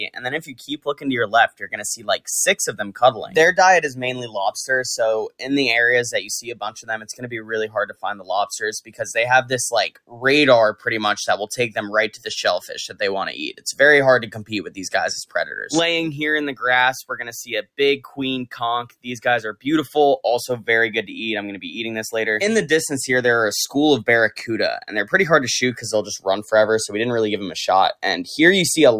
And then if you keep looking to your left, you're going to see like six of them cuddling. Their diet is mainly lobster, so in the areas that you see a bunch of them, it's going to be really hard to find the lobsters because they have this like radar pretty much that will take them right to the shellfish that they want to eat. It's very hard to compete with these guys as predators. Laying here in the grass, we're going to see a big queen conch. These guys are beautiful, also very good to eat. I'm going to be eating this later. In the distance here, there are a school of barracuda, and they're pretty hard to shoot because they'll just run forever, so we didn't really give them a shot. And here you see a